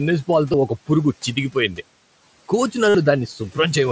tennis బాల్తో ఒక పురుగు చితికిపోయింది, కోచ్ నన్ను దాన్ని శుభ్రం